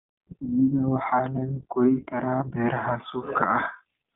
Shinnida waxaa lagu korin karaa beeraha suufka ah.